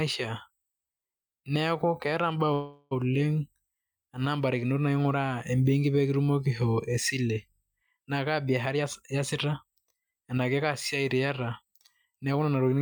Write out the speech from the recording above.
naishia. Neeku keeta im`baa oleng enaa im`barikinot naing`uraa em`benki pee kitumoki aishoo esile. Naa kaa biashara iyasita enaa kaa siai doi iyata. Niaku nena tokitin